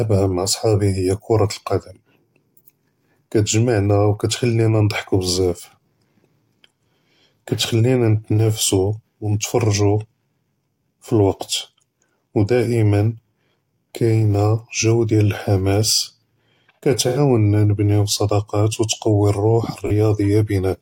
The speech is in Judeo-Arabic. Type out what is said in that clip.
מְעַא Ṣְחַאבִּי הִיא כֻּּרַאת אֶלְקַדַם, כַּאתְגַ'מַעְנַא וְכַאתְכַלִּינַא נְضַחְּקוּ בְּזַאף, כַּאתְכַלִּינַא נְתַנַאףְסוּ וְנְתַפַרְּגְ'וּ אֶלְוַקְת וְדַאִימָאנ כַּאִינָה ג'וּ דִּיַאל אֶלְחַמָּאס, כַּאתְעַאוּנָא נִבְּנוּ צְדָאקַאת וְכַאתְקַוִּי רֻּוח אֶלְרִיַאדִיָּה בֵּינַאתְנָא.